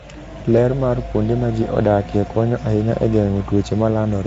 Ler mar kuonde ma ji odakie konyo ahinya e geng'o tuoche ma landore.